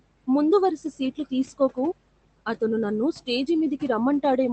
ముందు వరుస సీట్లు తీసుకోకు. అతను నన్ను స్టేజి మీదికి రమ్మంటాడేమోనని